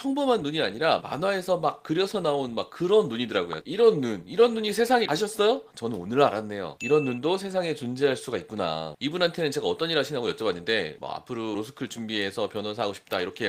평범한 눈이 아니라 만화에서 막 그려서 나온 막 그런 눈이더라고요. 이런 눈, 이런 눈이 세상에 아셨어요? 저는 오늘 알았네요. 이런 눈도 세상에 존재할 수가 있구나. 이분한테는 제가 어떤 일 하시냐고 여쭤봤는데 뭐 앞으로 로스쿨 준비해서 변호사 하고 싶다 이렇게